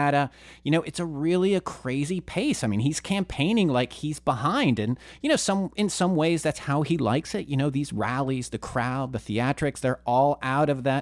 You know, it's a really a crazy pace. I mean, he's campaigning like he's behind. And, you know, some in some ways, that's how he likes it. You know, these rallies, the crowd, the theatrics, they're all out of that